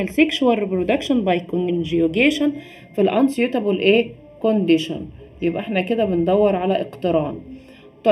sexual reproduction by conjugation في ال unsuitable ايه condition يبقى احنا كده بندور على اقتران